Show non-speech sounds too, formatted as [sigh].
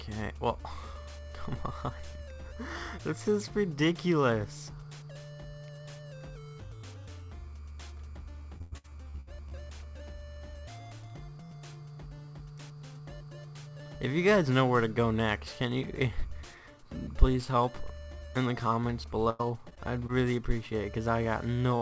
Okay, well, [laughs] come on. [laughs] this is ridiculous. If you guys know where to go next, can you [laughs] please help? in the comments below. I'd really appreciate it because I got no...